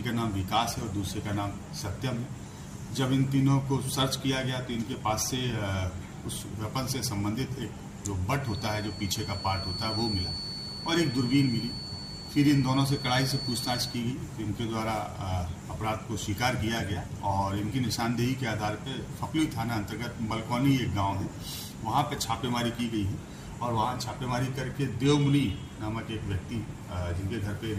का नाम विकास है और दूसरे का नाम सत्यम है जब इन तीनों को सर्च किया गया तो इनके पास से उस वेपन से संबंधित एक जो बट होता है जो पीछे का पार्ट होता है वो मिला और एक दूरबीन मिली फिर इन दोनों से कड़ाई से पूछताछ की गई इनके द्वारा अपराध को स्वीकार किया गया और इनकी निशानदेही के आधार पर फकली थाना अंतर्गत मलकौनी एक गाँव है वहाँ पर छापेमारी की गई है और वहाँ छापेमारी करके देवमुनि नामक एक व्यक्ति जिनके घर पे